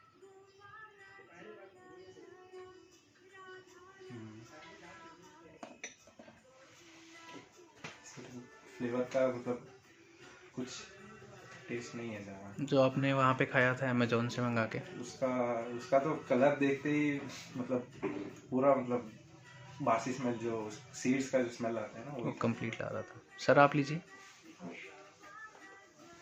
हम्म। Flavour का मतलब कुछ टेस्ट नहीं है ज़्यादा जो आपने वहाँ पे खाया था अमेजोन से मंगा के उसका उसका तो कलर देखते ही मतलब पूरा मतलब बासी स्मेल जो सीड्स का जो स्मेल आता है ना वो कंप्लीट तो- आ रहा था सर आप लीजिए